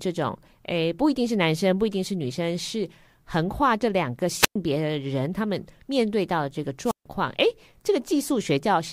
这种，诶，不一定是男生，不一定是女生，是横跨这两个性别的人，他们面对到的这个状况，诶，这个寄宿学校是